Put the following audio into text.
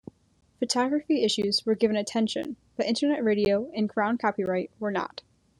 Photography issues were given attention but Internet radio and Crown copyright were not.